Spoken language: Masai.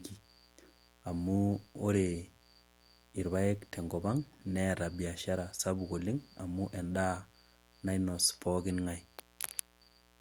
amu ore ilpaek tenkop ang' neata baishara sapuk oleng' amu endaa nainos pooking'ai.